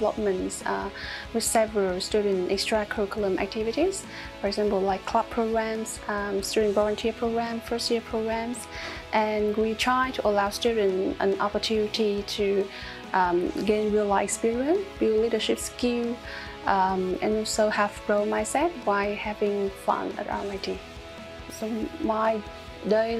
developments uh, with several student extracurriculum activities, for example, like club programs, um, student volunteer program, first year programs, and we try to allow students an opportunity to um, gain real-life experience, build leadership skill, um, and also have growth mindset while having fun at RMIT. So my